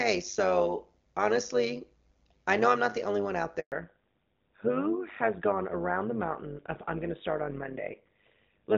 so honestly, I know I'm not the only one out there who has gone around the mountain of I'm going to start on Monday. Let's